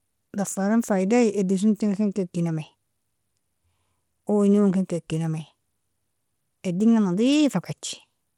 Dafarn faidai adie sontinga ken kikenami, oynigon ken kikenami, adinga nadifakje.